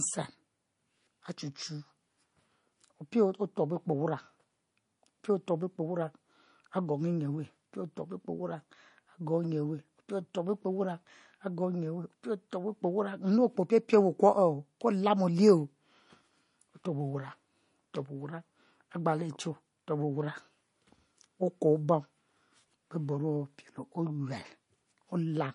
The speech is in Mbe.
sen achu chu opie otuo kpo wurang opie otoub wu kpor wurang agong anyienwe opie otuob ikpo wurang agong anyie we nde okpe opie piel wukuo e'ke olam olie o'otuobo wurang agba lo achuo okuo bom beborue opie lo oyuel olam